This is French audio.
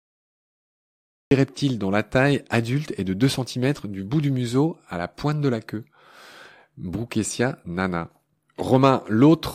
reptiles dont la taille adulte est de 2 cm du bout du museau à la pointe de la queue. Brookésia nana. Romain, l'autre